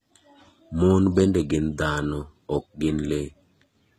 Mon bende gin dhano, ok gin lee.